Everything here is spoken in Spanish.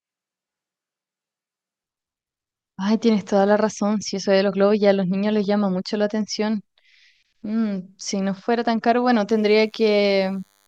Ay, tienes toda la razón, si eso de los globos ya a los niños les llama mucho la atención. Mm, si no fuera tan caro, bueno, tendría que